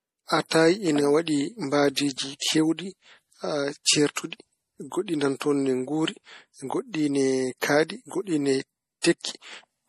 Ataye ina waɗi mbaydiiji keewɗi ceertuɗi. Goɗɗi nana toon ina nguuri, goɗɗi ne kaaɗi, goɗɗi ne tekki,